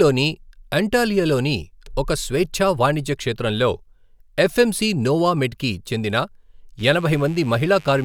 అంటాలియాలోని ఒక స్వేచ్ఛా వాణిజ్య క్షేత్రంలో, ఎఫ్ఎంసి నోవామెడ్కి చెందిన ఎనభై మంది మహిళా